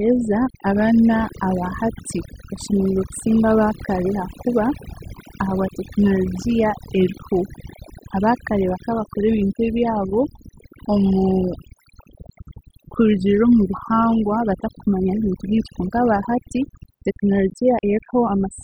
abaana abaahati bashemeriigwe kusinga abaakare haakuba aha bwa tekinorogia eriho. Abaakare bakaba bakora ebintu ebyabo omu- kurugiirira omu buhangwa batakumanya ebintu bingi konka abaahati tekinorogia eriho amasimu